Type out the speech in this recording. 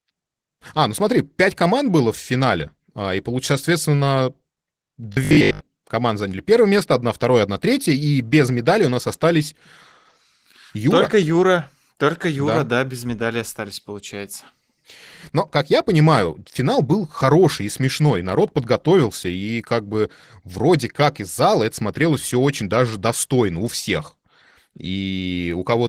А, ну смотри, пять команд было в финале, а, и, получилось, соответственно, две команды заняли первое место, одна второе, одна третье, и без медали у нас остались Юра. Только Юра, только Юра, да, да без медали остались, получается. Но, как я понимаю, финал был хороший и смешной. Народ подготовился, и как бы вроде как из зала это смотрелось все очень даже достойно у всех. И у кого-то